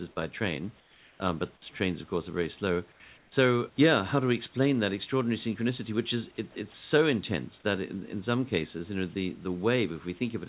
by train um, but trains, of course, are very slow. So, yeah, how do we explain that extraordinary synchronicity, which is it, it's so intense that in, in some cases, you know, the the wave, if we think of it